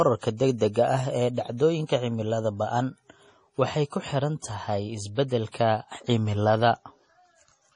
Korodhka degdega ah ee dhacdooyinka cimilada ba'an waxay ku xidhan tahay isbedelka cimilada.